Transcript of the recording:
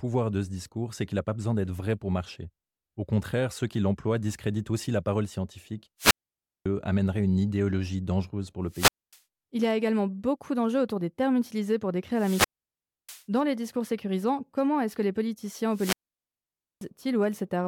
pouvoirs de ce discours, c'est qu'il n'a pas besoin d'être vrai pour marcher. Au contraire, ceux qui l'emploient discréditent aussi la parole scientifique, eux amènerait une idéologie dangereuse pour le Il y a également beaucoup d'enjeux autour des termes utilisés pour décrire dans les discours sécurisants, comment est-ce que les politiciens utilisent-ils ou elles cette arme